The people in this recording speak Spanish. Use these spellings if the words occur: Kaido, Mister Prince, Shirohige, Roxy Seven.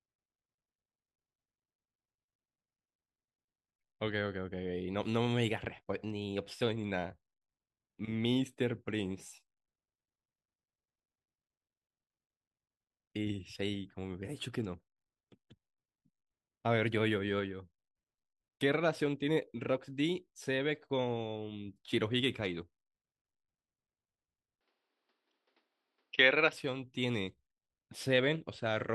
ok, ok, ok. ok. No, no me digas respu- ni opción ni nada. Mister Prince. Y sí, como me hubiera dicho que no. A ver, yo, yo, yo, yo. ¿Qué relación tiene Roxy Seven con Shirohige Kaido? ¿Qué relación tiene Seven, o sea,